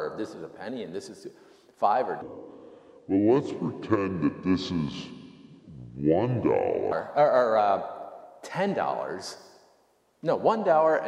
or this is a penny and this is five, or well, let's pretend that this is one dollar or, or uh, ten dollars. No, one dollar